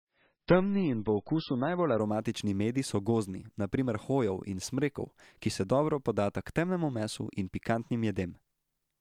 Temni in po okusu najbolj aromatični medi so gozdni, na primer hojev in smrekov, ki se dobro podata k temnemu mesu in pikantnim jedem.